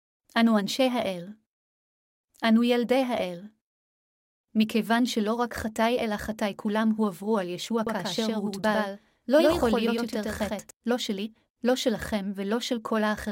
אנו אנשי האל. אנו ילדי האל. מכיוון שלא רק חטאי אלא חטאי כולם הועברו על ישוע כאשר הוא הוטבל, לא יכול להיות יותר חטא, לא שלי, לא שלכם ולא של כל האחרים